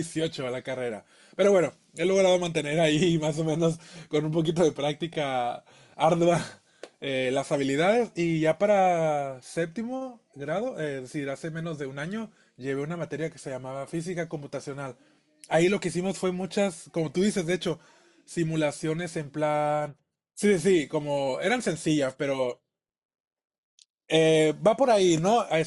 a la carrera. Pero bueno, he logrado mantener ahí más o menos con un poquito de práctica ardua eh, las habilidades y ya para séptimo grado, eh, es decir, hace menos de un año, llevé una materia que se llamaba física computacional. Ahí lo que hicimos fue muchas, como tú dices, de hecho, simulaciones en plan. Sí, sí, sí, como eran sencillas, pero eh, va por ahí, ¿no? Ah,